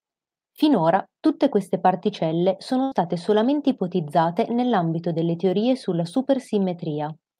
Finora tutte queste particelle sono state solamente ipotizzate nell'ambito delle teorie sulla Supersimmetria.